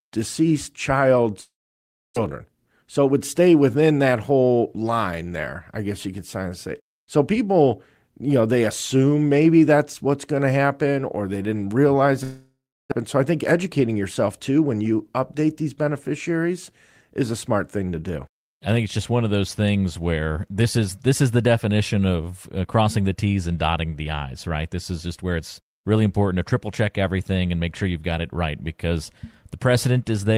deceased child's children. So it would stay within that whole line there, I guess you could say. So people, you know, they assume maybe that's what's going to happen or they didn't realize happen. So I think educating yourself too when you update these beneficiaries is a smart thing to do. I think it's just one of those things where this is this is the definition of uh, crossing the T's and dotting the I's, right? This is just where it's really important to triple check everything and make sure you've got it right because the precedent is there.